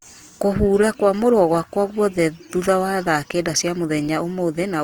kũhura kwamũrwo gwaka gwothe thutha wa thaa kenda cia mũthenya ũmũthĩ na